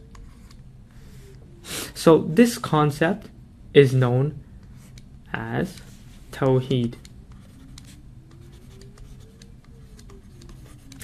So this concept is known as Tawheed.